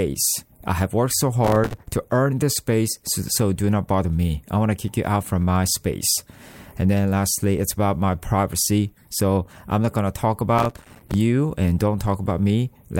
space. I have worked so hard to earn this space, so, so do not bother me. I want to kick you out from my space. And then lastly, it's about my privacy. So I'm not going to talk about you and don't talk about me.